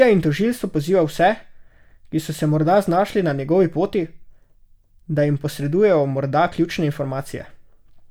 in tožilstvo poziva vse, ki so se morda znašli na njegovi poti, da jim posredujejo morda ključne informacije.